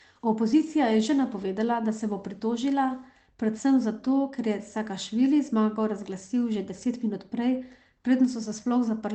Opozicija je že napovedala, da se bo pritožila, predvsem zato, ker je Sakašvili zmago razglasil že deset minut prej, preden so se sploh zaprla